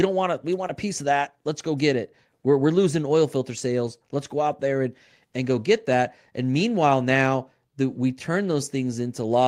don't want to, we want a piece of that. Let's go get it. We're, we're losing oil filter sales. Let's go out there and and go get that. And meanwhile, now that we turn those things into lost